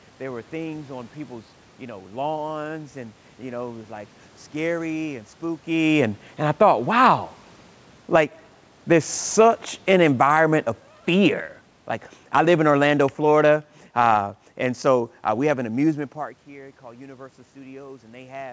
there were things on people's, you know, lawns, and you know, it was like scary and spooky. And and I thought, wow, like there's such an environment of fear. Like I live in Orlando, Florida, uh, and so uh, we have an amusement park here called Universal Studios, and they have